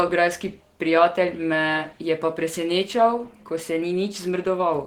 beograjski prijatelj me je pa presenečal, ko se ni nič zmrdoval.